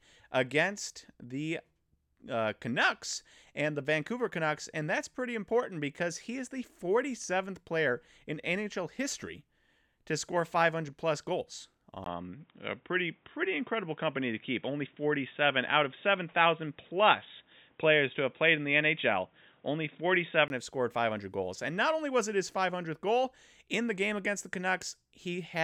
against the uh, Canucks and the Vancouver Canucks, and that's pretty important because he is the 47th player in NHL history to score 500 plus goals. Um, a pretty pretty incredible company to keep. Only 47 out of 7,000 plus players to have played in the NHL only 47 have scored 500 goals. And not only was it his 500th goal, in the game against the Canucks, he had